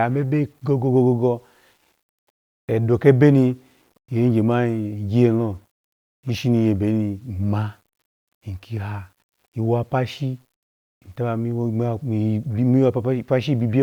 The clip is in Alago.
oya edo kebeni mebe go go go iyigye hilo ishi ni yebeni ma ikiha. Iwo pasha taba miwo iyi miwo pasha ibiye